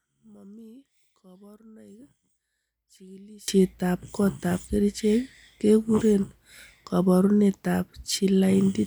momi koburoinoik, chikilisietab kotab kerichek kekuren koborunetab Chilaiditi.